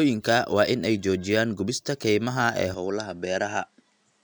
Bulshooyinka waa in ay joojiyaan gubista kaymaha ee hawlaha beeraha.